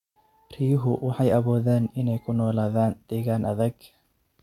Riyuhu waxay awoodaan inay ku noolaadaan deegaan adag.